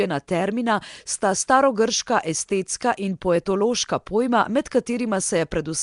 termina, sta starogrška estetska in poetološka pojma, med katerima se je predvsem